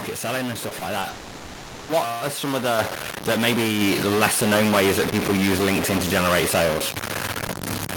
market selling and stuff like that. what are some of the that maybe the lesser known ways that people use LinkedIn to generate sales?